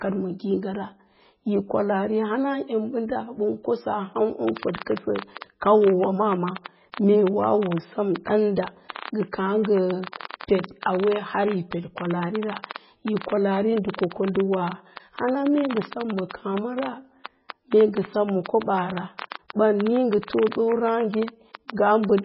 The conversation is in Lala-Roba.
kəd ma ngii ne gara, yi kwalaari hana emɓəda ɓən koɗaa ham fəɗ kəɓa maawá mee wawo sem ɗáánda ngə káá ngə pəd auwe har yi pəɗ kwalarira, yi kwalari ndə ko, ko ndə wa, hana ngə semma káámara, mee ngə sem ma koɓaa ra ɓan níí ngə too ɗoorage ngaa bəɗ